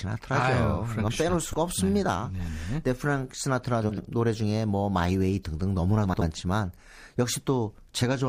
시나트라죠. 이건 빼놓을 수가 없습니다. 네. 네, 네. 근데 프랭크 시나트라 노래 중에 뭐 마이웨이 등등 너무나도 많지만 역시 또 제가